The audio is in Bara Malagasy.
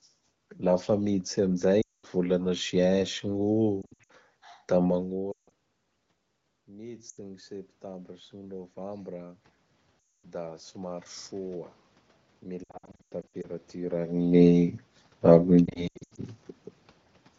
Lafa miditsy amizay volana juin sy août o; da magnora. Miditsy gn septambra sy gn novambra; da somary soa. Milamy gny taperatira aminy-am ny